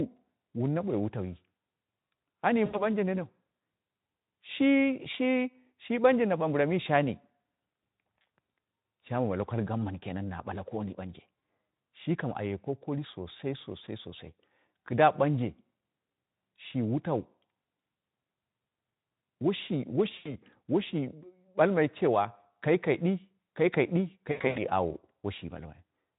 wuni na ɓoi wutauwi, an yima ɓanje nenu, shi shi shi naɓambɨrami shani chairman ma local government kenan na ɓala kooni, aye kokari sosai, sosai sosai kɨdda ɓanje shi wutau, woi shi, woi shi, woi shi ɓalmai, cewa kai kai ɗɨ, kai kai ɗi kai kai ɗi duwo.